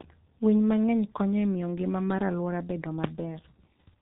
Winy mang'eny konyo e miyo ngima mar aluora bedo maber.